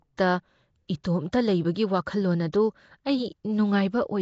ꯏꯇꯣꯝꯇ ꯂꯩꯕꯒꯤ ꯋꯥꯈꯜꯂꯣꯟ ꯑꯗꯨ ꯑꯩ ꯅꯨꯡꯉꯥꯏꯕ